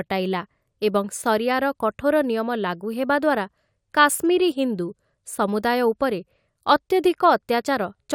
ଘଟାଇଲା, ଏବଂ ଶରିୟାର କଠୋର ନିୟମ ଲାଗୁ ହେବା ଦ୍ୱାରା କାଶ୍ମୀରୀ ହିନ୍ଦୁ ସମୁଦାୟ ଉପରେ ଅତ୍ୟଧିକ ଅତ୍ୟାଚାର